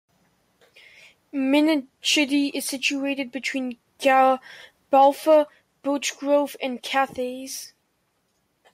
Mynachdy is situated between Gabalfa, Birchgrove and Cathays.